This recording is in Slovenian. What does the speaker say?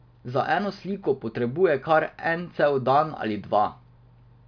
Za eno sliko potrebuje kar en cel dan ali dva.